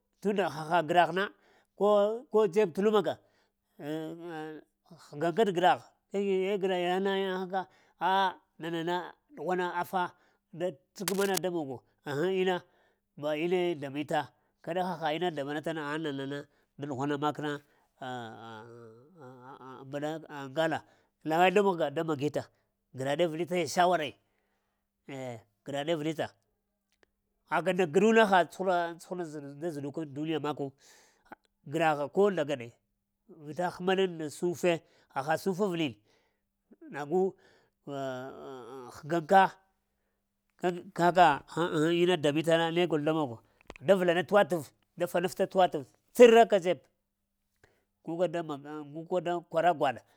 tunda haha grah na, ko kə dzeb t’ luma ka eh ŋ həgaŋ ka t’ gragh eh eh gra na yiŋ ka aa nana na ɗughwana afa da tsə kəmi na di mogo? Ghaŋ ina, ma inaye ma da mita kaɗa haha ina damaɗata na? Ghaŋ nana da ɗughwana makna mbaɗa ŋgala laŋai da mahgad da magita, graɗe vilita ya shawara ya, eh graɗe vilita, ha ka nda gru na ha cuhura da zə zəɗukun duniya maku gra ha ko nda ga ɗe vita həma ɗe nda sunfe haha suŋəf arəlini na gu həgən ka, kaka? Ghən-ghən ina damita na ne gol da mogo da vla na t’ water da fa naf ta t’ waterv tsər ra ka dzeb guka da maga, guka da kwara gwaɗa,